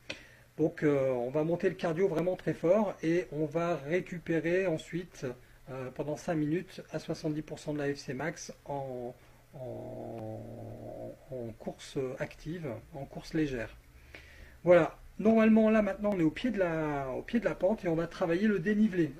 Donc euh, on va monter le cardio vraiment très fort et on va récupérer ensuite euh, pendant 5 minutes à 70% de la FC max en, course active, en course légère. Voilà, Normalement, là maintenant, on est au pied, de la, au pied de la pente et on va travailler le dénivelé.